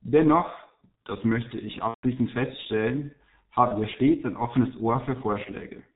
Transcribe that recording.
Dennoch, das möchte ich abschließend feststellen, haben wir stets ein offenes Ohr für Vorschläge.